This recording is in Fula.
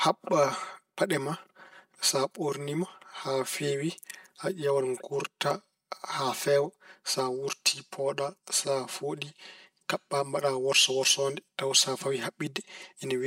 haɓɓa paɗe ma, sa ɓoorniima haa feewi, a ƴeewan ngurta haa feewa. Sa wurti pooɗaa. Sa fooɗi, kaɓba, mbaɗa worsoworsoode tawa sa fawi haɓɓitde ina